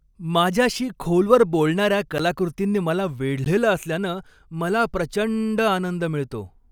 माझ्याशी खोलवर बोलणार्या कलाकृतींनी मला वेढलेलं असल्यानं मला प्रचंड आनंद मिळतो.